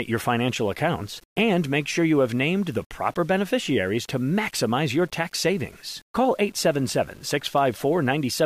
your financial accounts, and make sure you have named the proper beneficiaries to maximize your tax savings. Call 877 654